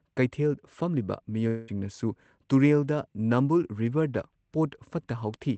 ꯀꯩꯊꯦꯜ ꯐꯝꯂꯤꯕ ꯃꯤꯑꯣꯏꯁꯤꯡꯅꯁꯨ ꯇꯨꯔꯦꯜꯗ ꯅꯝꯕꯨꯜ ꯔꯤꯚꯔꯗ ꯄꯣꯠ ꯐꯠꯇ ꯍꯥꯎꯊꯤ